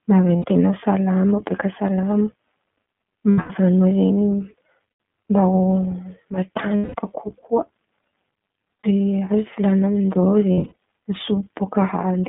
manaten̈a salama beka salama mahavy an̈ao zen̈y mba ho matanjaka kokoa de volanin̈a amindreo zen̈y ny soa bôka azo